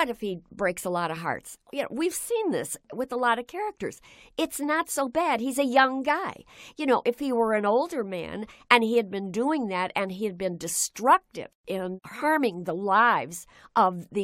if he breaks a lot of hearts? You know, we've seen this with a lot of characters. It's not so bad. He's a young guy. You know, if he were an older man and he had been doing that and he had been destructive in harming the lives of